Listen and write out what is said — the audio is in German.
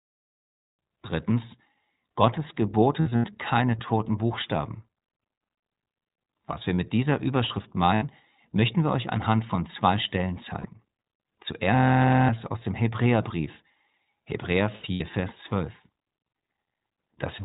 Drittens, Gottes Gebote sind keine toten Buchstaben. Was wir mit dieser Überschrift meinen, möchten wir euch anhand von zwei Stellen zeigen. Zuerst Vers aus dem Hebräerbrief, Hebräer 4, Vers 12. Das